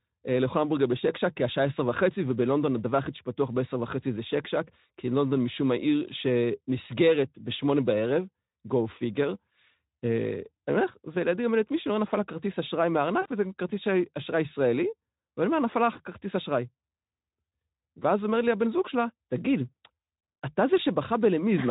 אה, לאכול המבורגר בשקשק, כי השעה 10 וחצי, ובלונדון הדבר היחיד שפתוח ב-10 וחצי זה שקשק, כי לונדון משום העיר שנסגרת ב-8 בערב, go figure. אה, אני הולך, ולידי עומדת מישהו, נורא נפל לה כרטיס אשראי מהארנק, וזה כרטיס אשראי ישראלי, ואני אומר, נפל לך כרטיס אשראי. ואז אומר לי הבן זוג שלה, תגיד, אתה זה שבכה בלמיז,